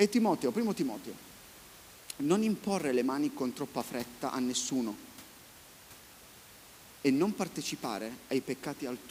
e Timoteo, primo Timoteo, non imporre le mani con troppa fretta a nessuno e non partecipare ai peccati